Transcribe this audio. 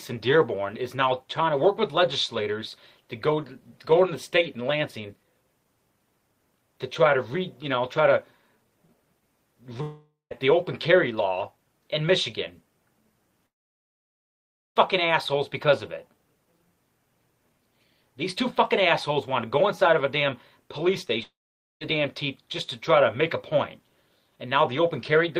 in Dearborn is now trying to work with legislators to go to go to the state in Lansing to try to re you know try to relook at the open carry law in Michigan. fucking assholes because of it. These two fucking assholes want to go inside of a damn police station, the damn teeth, just to try to make a point. And now the open carry,